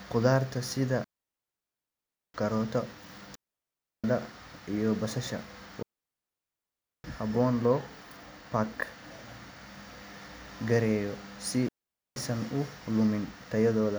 khudaarta sida karootada, baradhada, iyo basasha, habboon loo pack gareeyo si aysan u lumin tayadooda.